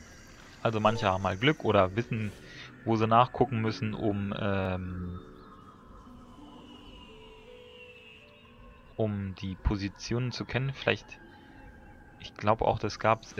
Also manche haben mal halt Glück oder wissen, wo sie nachgucken müssen, um, ähm, um die Positionen zu kennen. Vielleicht, ich glaube auch, das gab es